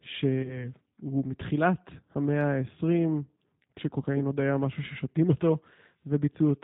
שהוא מתחילת המאה ה-20, כשקוקאין עוד היה משהו ששותים אותו, וביצעו